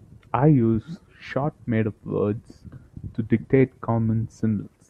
I use short made-up words to dictate common symbols.